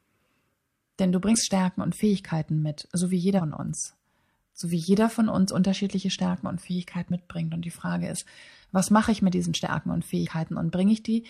Denn du bringst Stärken und Fähigkeiten mit, so wie jeder von uns so wie jeder von uns unterschiedliche Stärken und Fähigkeiten mitbringt. Und die Frage ist, was mache ich mit diesen Stärken und Fähigkeiten und bringe ich die